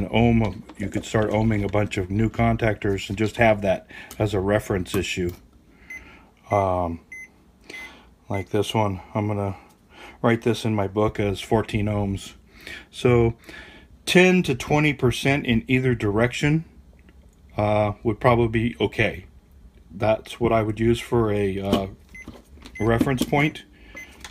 ohm you could start ohming a bunch of new contactors and just have that as a reference issue um, like this one I'm gonna write this in my book as 14 ohms so 10 to 20 percent in either direction uh, would probably be okay. That's what I would use for a uh, reference point.